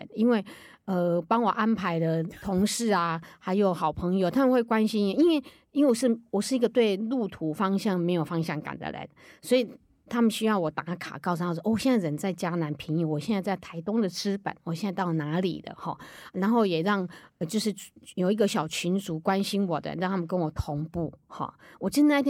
因为呃，帮我安排的同事啊，还有好朋友，他们会关心，因为因为我是我是一个对路途方向没有方向感的人，所以。他们需要我打卡，告诉他说：“哦，现在人在江南平邑，我现在在台东的资本，我现在到哪里了？”哈，然后也让就是有一个小群组关心我的，让他们跟我同步。哈，我记得那一天